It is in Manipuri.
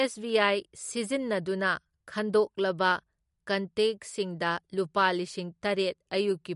ꯑꯦꯁ ꯕꯤ ꯑꯥꯏ ꯁꯤꯖꯤꯟꯅꯗꯨꯅ ꯈꯟꯗꯣꯛꯂꯕ ꯀꯟꯇꯦꯛꯁꯤꯡꯗ ꯂꯨꯄꯥ ꯂꯤꯁꯤꯡ ꯇꯔꯦꯠ ꯑꯌꯨꯛꯀꯤ